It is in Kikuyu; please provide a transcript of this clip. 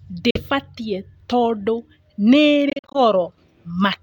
Ndĩbatie tondũ nĩrĩ goro